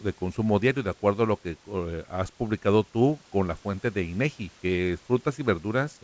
consumo diario, de acuerdo a lo que eh, has publicado tú con la fuente de INEGI, que es frutas y verduras,